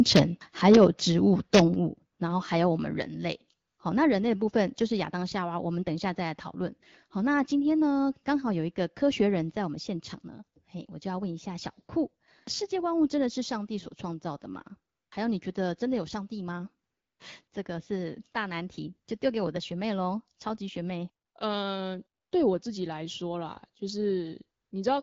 辰，还有植物、动物，然后还有我们人类。好，那人类的部分就是亚当、夏娃，我们等一下再来讨论。好，那今天呢，刚好有一个科学人在我们现场呢，嘿，我就要问一下小库：世界万物真的是上帝所创造的吗？还有，你觉得真的有上帝吗？这个是大难题，就丢给我的学妹喽，超级学妹。嗯，对我自己来说啦，就是你知道，